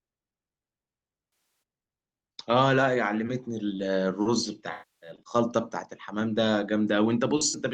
اه لا علمتني ال- الرز بتاع الخلطه بتاعت الحمام ده جامده وانت بص انت